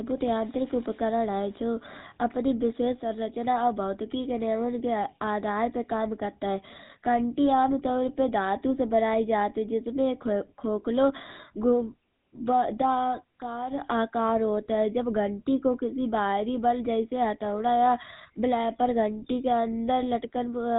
अदभुत उपकरण है। जो अपनी विशेष संरचना और भौतिकी निर्माण के आधार पे काम करत है। घंटी आमतौर पे धातु से बनायी जात है। जिसमे एक खोखलो घुमाओदार आकार होत है। जब घंटी को किसी बाहरी बल जैसे हथौड़ा या बलपेर घंटी के अंदर लटकन